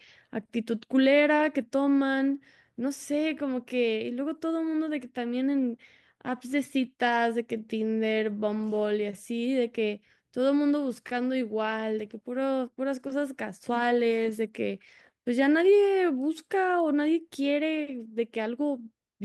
actitud culera que toman. No sé, como que, y luego todo el mundo de que también en apps de citas, de que Tinder, Bumble y así, de que todo el mundo buscando igual, de que puro, puras cosas casuales, de que pues ya nadie busca o nadie quiere de que algo